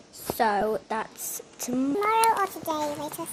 So that's tomorrow or today later. So